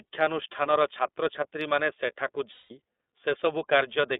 ଶିକ୍ଷାନୁଷ୍ଠାନର ଛାତ୍ରଛାତ୍ରୀମାନେ ସେଠାକୁ ସେସବୁ କାର୍ଯ୍ୟ